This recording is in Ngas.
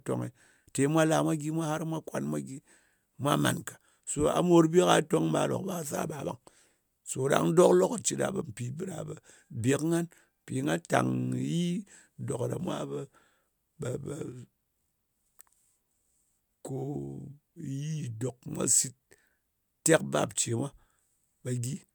to ghe? Te mwa la mwa gyir mwa har mwa kwan mwa gyi a man ka, so a morbi a ton ɓa a lot as saba bang so ɗang lokoci ɗa mpi biɗa ɓa be kɨ ghan pi gha tang nyi dok ɗa mwa ɓa ko yi dok ɗa saba sit tek bap ce mwa ɓa gyi